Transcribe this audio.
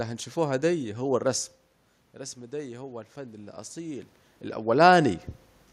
هنشوفوها دي هو الرسم، الرسم دي هو الفن الأصيل الأولاني